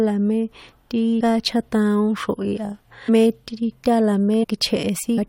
la mé ti chjáṭaón xrohi a, mé ti tá la mé tsakitje̱he sin